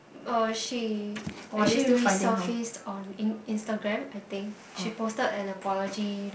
uh she actually resurfaced on in instagram I think she posted an apology